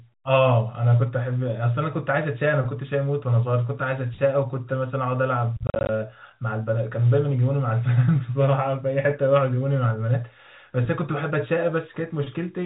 اه انا كنت احب اصل انا كنت عايز اتشقى انا كنت شقي موت وانا صغير كنت عايز اتشقى وكنت مثلا اقعد العب آه، مع البنات كانوا دايما يجيبوني مع البنات بصراحه في اي حته يروحوا يجيبوني مع البنات بس انا كنت بحب اتشقى بس كانت مشكلتي